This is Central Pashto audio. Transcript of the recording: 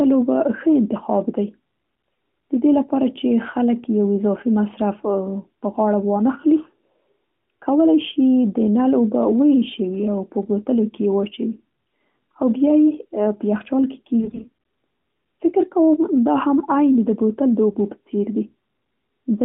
اوبه ښه انتخاب دی. د دې لپاره چې خلک یو اضافي مصرف په غاړه وانخلي کولی شي د نل اوبه واېشوي او په بوتلو کې یې واچوي او بیا یې په يخچال کې کېږدي. فکر کوم دا هم عین د بوتل د اوبو په څېر دي،